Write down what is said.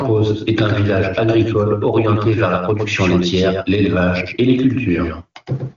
Champoz est un village agricole orienté vers la production laitière, l'élevage et les cultures.